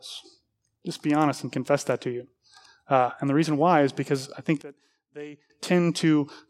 Just be honest and confess that to you. Uh, and the reason why is because I think that they tend to